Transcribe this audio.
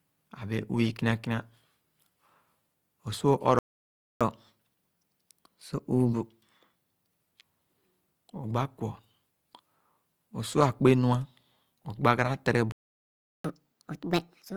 a bee uwi ikina kina. O su õ ɔrɔ su üübu, õgba kwɔ. O su akpenu-ã, õ gbagara tere bu, õ gbera su